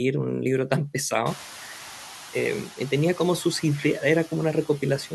un libro tan pesado eh, y tenía como sus ideas, era como una recopilación